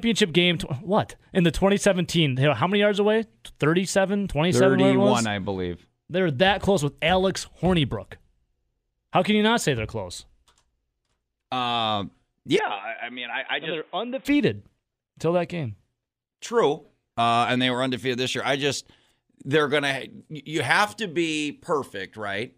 championship game, what? In the 2017, how many yards away? 37, 27? 31, I believe. They're that close with Alex Hornibrook. How can you not say they're close? Uh, yeah, I, I mean, I, I just. they're undefeated until that game. True. Uh, and they were undefeated this year. I just, they're going to, you have to be perfect, right?